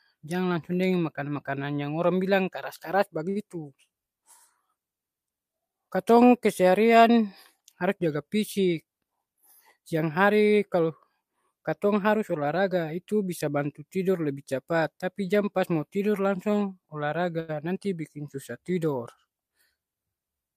Jang langsung deng makanang-makanang yang orang bilang karas-karas bagitu. Katong keseharian harus jaga pisik. Siang hari kalo katong harus olahraga. Itu bisa bantu tidor lebi capat. Tapi jang pas mo tidor langsung olahraga, nanti biking susah tidor.